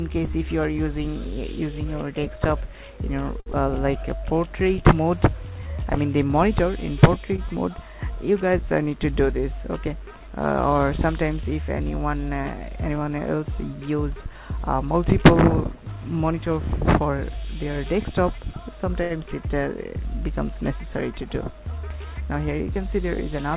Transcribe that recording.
case if you are using using your desktop you know uh, like a portrait mode I mean the monitor in portrait mode you guys uh, need to do this okay uh, or sometimes if anyone uh, anyone else use uh, multiple monitor for their desktop sometimes it becomes necessary to do now here you can see there is another